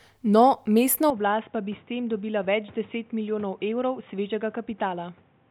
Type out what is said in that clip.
No, mestna oblast pa bi s tem dobila več deset milijonov evrov svežega kapitala.